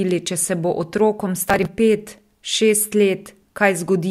če se bo otrokom, starim pet, šest let kaj